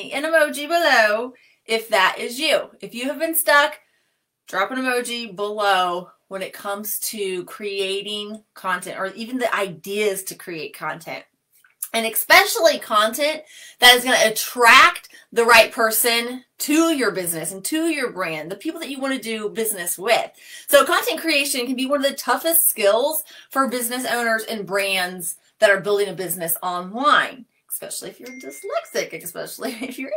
an emoji below if that is you. If you have been stuck, drop an emoji below when it comes to creating content or even the ideas to create content and especially content that is going to attract the right person to your business and to your brand, the people that you want to do business with. So content creation can be one of the toughest skills for business owners and brands that are building a business online especially if you're dyslexic, especially if you're